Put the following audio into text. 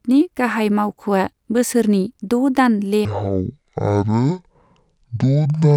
गाहाय मावख'आ बोसोरनि द' दान लेहआव आरो द'